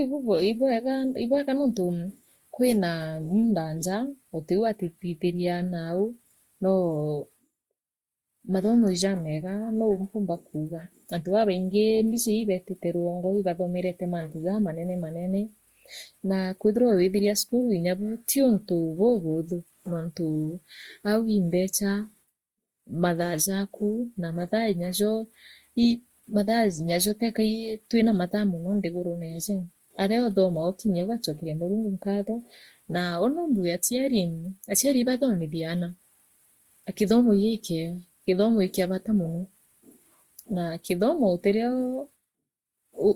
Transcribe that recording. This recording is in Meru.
ii bu ii bwega nontu kwira munda njaa gutiu atithithiria nau noo mathumo ijameega nou mpumba kuuga antu babaingi mbiji ibeetite rwongo wii batho. erete mantu jamanene manene naa kwithira withiria cukuru nyabu tiuntu buubuthu nontuu ai imbecha mathaa jaku na mathaa inyajo ii na mathaa nyajo teka ii twina mathaa nyajo nthiguruneeji aria oothoma waatinya ugachokeria Murungu nkatho naa uuni noumbuge achiari iibathomithie ana kithomo igikiega kithomo ikia bata mono naa kithomo utirioo u